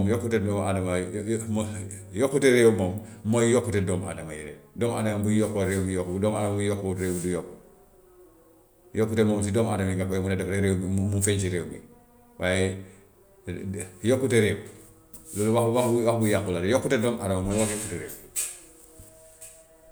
yokkute doomu adama, yokkute réew moom mooy yokkute doomu adama yi rek. Doomu adama yi bu ñu yokkoo réew mi yokku, bu doomu adama bi yokkuwut réew mi du yokku. Yokkute moom si doomu adama yi nga koy mun a defee réew mi mu mu feeñ si réew mi, waaye yokkute réew loolu wax wax wax bu yàqu la rek, yokkute doomu adama moo waral yokkute réew.